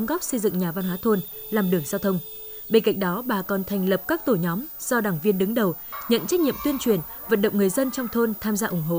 góp xây dựng nhà văn hóa thôn, làm đường giao thông. Bên cạnh đó, bà còn thành lập các tổ nhóm do đảng viên đứng đầu, nhận trách nhiệm tuyên truyền, vận động người dân trong thôn tham gia ủng hộ,